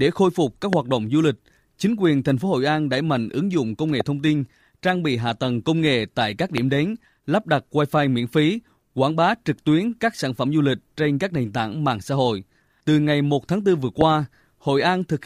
Để khôi phục các hoạt động du lịch, Chính quyền thành phố Hội An đẩy mạnh ứng dụng công nghệ thông tin, trang bị hạ tầng công nghệ tại các điểm đến, lắp đặt wifi miễn phí, quảng bá trực tuyến các sản phẩm du lịch trên các nền tảng mạng xã hội. Từ ngày 1 tháng 4 vừa qua, Hội An thực